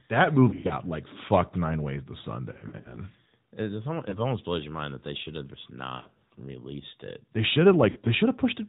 that movie got like fucked nine ways to Sunday, man. It's almost, almost blows your mind that they should have just not released it. They should have like they should have pushed it